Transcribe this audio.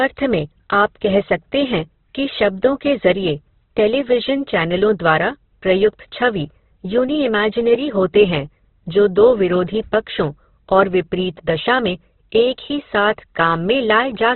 अर्थ में, आप कह सकते हैं, कि शब्दों के ज़रिए, टेलीविज़न चैनलों द्वारा प्रयुक्त छवि, यूनीइमैजिनरी होते हैं, जो दो विरोधी पक्षों, और विपरीत दशा में, एक ही साथ काम में लाए जा